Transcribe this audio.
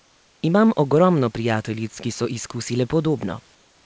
Imam ogromno prijateljic, ki so izkusile podobno.